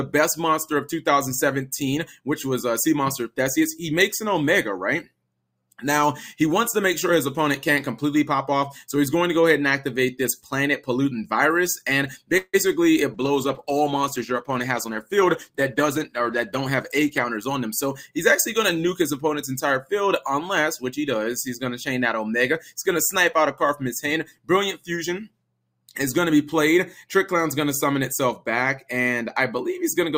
best monster of 2017, which was uh, Sea Monster of Theseus. He makes an Omega, right? Now, he wants to make sure his opponent can't completely pop off, so he's going to go ahead and activate this planet pollutant virus, and basically it blows up all monsters your opponent has on their field that doesn't or that don't have A counters on them. So he's actually going to nuke his opponent's entire field, unless, which he does, he's going to chain that Omega. He's going to snipe out a card from his hand. Brilliant fusion is going to be played. Trick Clown's going to summon itself back, and I believe he's going to go